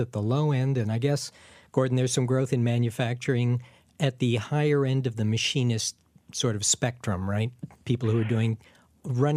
at the low end, and I guess, Gordon, there's some growth in manufacturing at the higher end of the machinist sort of spectrum, right? People who are doing running